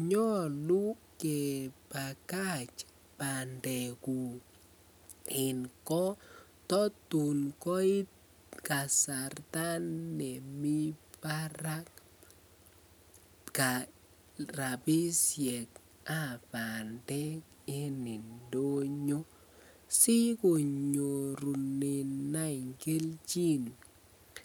nyolu kebakach bandekuk en koo totun koit kasarta nemii barak rabishekab bandek en ndonyo sikonyorunen any kelchin